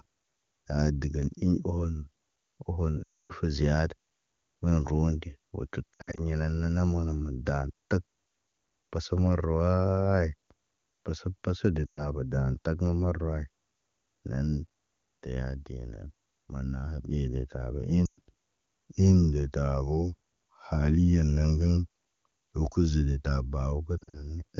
Aa digen iɲ bohoon. Ohon irfe ziyada. Wa ruwan ti, wo tut tariɲa na naŋg məno dan tak. Pasa marawaayit pasa, pasa de tabo daan tak marawaay. Naan de ya de ya nan. Maana had iye de tabo iŋg. Iŋg de tabo, haliyen naŋg ŋgənəp. Wo kuzi de tabo baw kənənəyit,